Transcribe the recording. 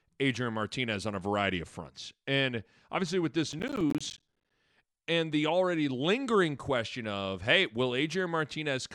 Adrian Martinez on a variety of fronts. And obviously, with this news, and the already lingering question of, hey, will Adrian Martinez